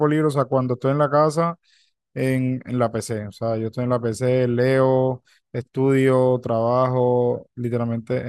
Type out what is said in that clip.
libre, o sea, cuando estoy en la casa en, en la PC. O sea, yo estoy en la PC, leo, estudio, trabajo, literalmente